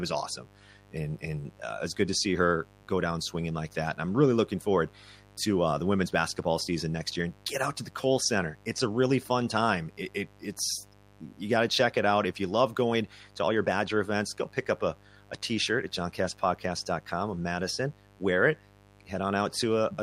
was awesome, and and uh, it's good to see her go down swinging like that. And I'm really looking forward to uh, the women's basketball season next year and get out to the Kohl Center. It's a really fun time. It, it it's you got to check it out. If you love going to all your Badger events, go pick up a, a t shirt at johncastpodcast.com of Madison, wear it, head on out to a, a